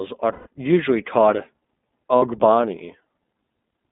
are usually called "Ogboni".